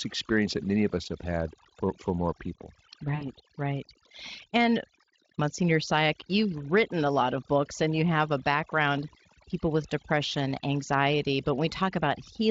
experience that many of us have had for for more people. Right, right, and Monsignor Cihak, you've written a lot of books and you have a background people with depression, anxiety, but when we talk about healing